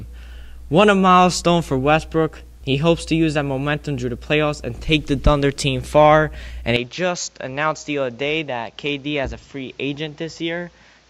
What a milestone for Westbrook. He hopes to use that momentum through the playoffs and take the Thunder team far. And they just announced the other day that KD has a free agent this year.